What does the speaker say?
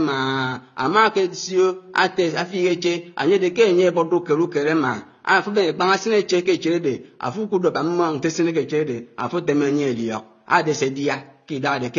ámááááà, ámáké sió átés áfík áché ányédé ké ányé ábùdù ùkéd-ùkéd ámá, áfò ábén ékpàñ ásíñ áché k’échid ádé áfùkùdó ábá mmóñ ñté ásín áché k’échid ádé áfò témé ányé álók, ádésé édíá k’ídáyá ádé ké